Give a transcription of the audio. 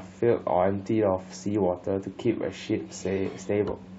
filled or emptied of seawater to keep a ship stable